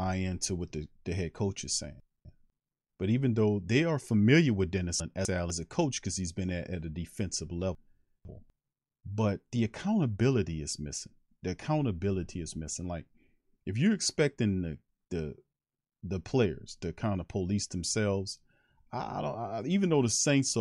into what the, the head coach is saying. But even though they are familiar with Dennis Allen as a coach because he's been at, at a defensive level, but the accountability is missing. The accountability is missing. Like if you're expecting the the the players to kind of police themselves, I don't. I, even though the Saints